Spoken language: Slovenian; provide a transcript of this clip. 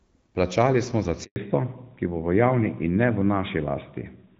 Plačali smo za cesto, ki bo v javni, in ne v naši lasti.